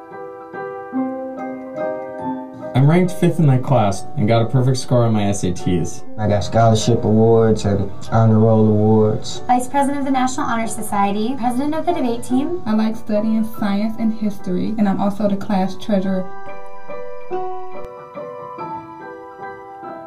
I'm ranked fifth in my class and got a perfect score on my SATs. I got scholarship awards and honor roll awards. Vice President of the National Honor Society, President of the debate team. I like studying science and history, and I'm also the class treasurer.